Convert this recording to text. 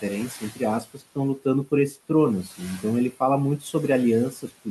diferentes, entre aspas, que estão lutando por esse trono, assim. Então, ele fala muito sobre alianças